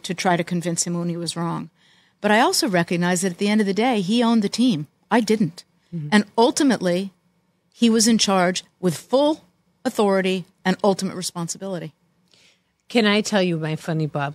to try to convince him when he was wrong. But I also recognized that at the end of the day, he owned the team. I didn't. Mm-hmm. And ultimately, he was in charge with full authority and ultimate responsibility. Can I tell you my funny Bob